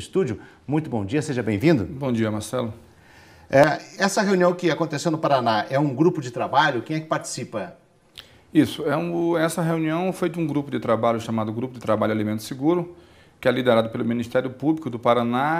estúdio. Muito bom dia, seja bem-vindo. Bom dia, Marcelo. É, essa reunião que aconteceu no Paraná é um grupo de trabalho? Quem é que participa? Isso, é um, essa reunião foi de um grupo de trabalho chamado Grupo de Trabalho Alimento Seguro, que é liderado pelo Ministério Público do Paraná,